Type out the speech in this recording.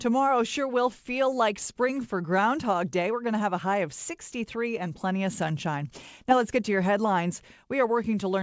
Tomorrow sure will feel like spring for Groundhog Day. We're going to have a high of 63 and plenty of sunshine. Now let's get to your headlines. We are working to learn